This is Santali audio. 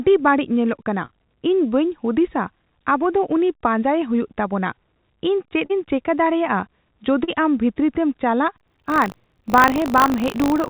ᱟᱹᱰᱤ ᱵᱟᱹᱲᱤᱡ ᱧᱮᱞᱚᱜ ᱠᱟᱱᱟ ᱾ ᱤᱧ ᱵᱟᱹᱧ ᱦᱩᱫᱤᱥᱟ ᱟᱵᱚ ᱫᱚ ᱩᱱᱤ ᱯᱟᱸᱡᱟᱭᱮ ᱦᱩᱭᱩᱜ ᱛᱟᱵᱚᱱᱟ ᱾ ᱤᱧ ᱪᱮᱫᱤᱧ ᱪᱮᱠᱟ ᱫᱟᱲᱮᱭᱟᱜᱼᱟ ᱡᱩᱫᱤ ᱟᱢ ᱵᱷᱤᱛᱨᱤᱛᱮᱢ ᱪᱟᱞᱟᱜ ᱟᱨ ᱵᱟᱦᱨᱮ ᱵᱟᱢ ᱦᱮᱡ ᱨᱩᱣᱟᱹᱲᱚᱜ